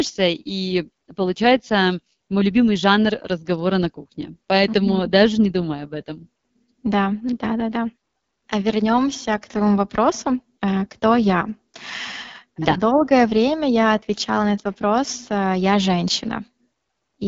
и получается мой любимый жанр разговора на кухне. Поэтому Мгм. даже не думай об этом. Да, да, да, да. А вернемся к твоему вопросу. Э, Кто я? Да. Долгое время я отвечала на этот вопрос э, «я женщина».